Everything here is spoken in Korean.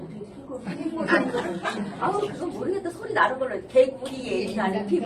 캥거루 아, 아우 그거 모르겠다 소리 나는 걸로 개구리의 인간